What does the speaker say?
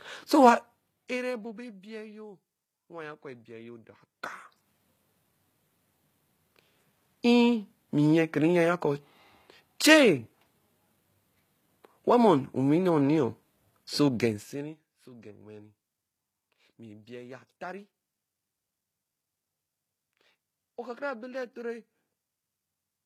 Sɛ owa e-rabo ebe ebi yo, we owa ya kɔ ebie yo dɔ akaa err mɛ nyyɛ kiri yaya kɔ che-i, owamɔ onwi ncnio sɛ ɔgɛ nsiri sɛ ɔgɛ nweri mɛ ebie yɛ atari. Oka kara bɛla etoro